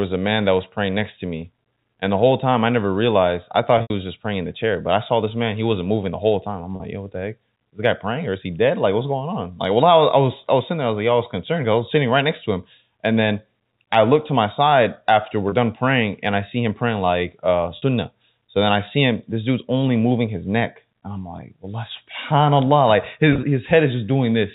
was a man that was praying next to me, and the whole time I never realized, I thought he was just praying in the chair, but I saw this man, he wasn't moving the whole time. I'm like, yo, what the heck? Is this guy praying or is he dead? Like, what's going on? Like, well, I was, I was, I was sitting there, I was like, yo, I was concerned because I was sitting right next to him. And then I look to my side after we're done praying and I see him praying like uh, sunnah. So then I see him, this dude's only moving his neck. And I'm like, well, subhanAllah. Like his his head is just doing this.